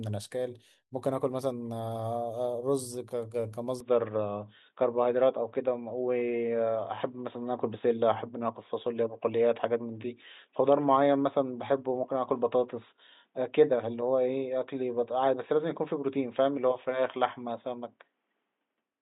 من الاشكال ممكن اكل مثلا آه، آه، رز ك- ك- كمصدر آه، كربوهيدرات او كده واحب مثلا ان أنا اكل بسله احب ان أنا اكل فاصوليا بقوليات حاجات من دي خضار معين مثلا بحبه ممكن اكل بطاطس آه، كده اللي هو ايه اكلي بط... عادي، بس لازم يكون في بروتين فاهم اللي هو فراخ لحمه سمك